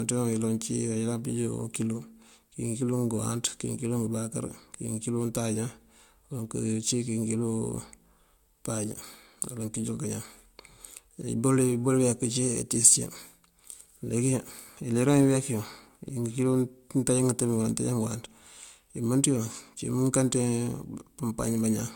yun ayëlan pënjeej unkilo, kí ngëkilo ngëwáanţ, kí ngëkilo ngëbakër, kí ngëkilo untáaja, kí ngëkilo páaj, ngëkilo kañan. Ibol iyeek ací ebol itíis cí. Leegi iliroŋ iyeekun iyí ngënkilo ngëntáaja ngëtëb iyun uwala ngëntáaja ngëwanţ imënţ yun uncí mënkante kapañ bañaan,